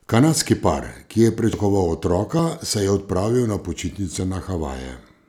Kanadski par, ki je pričakoval otroka, se je odpravil na počitnice na Havaje.